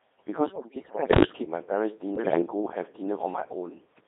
because of this I have to skip my parent's dinner and go have dinner on my own